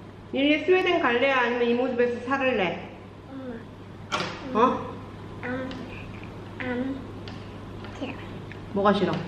릴리 스웨덴 갈래야 아니면 이모집에서 살을래? 음. 어? 뭐가 싫어?